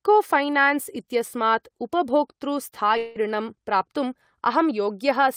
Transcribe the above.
finance इत्यस्मात् उपभोक्तृ स्थायि ऋणम् प्राप्तुम् अहं योग्यः